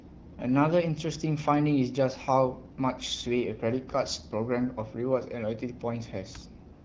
another interesting finding is just how much sway A credit card's programme of rewards and loyalty points has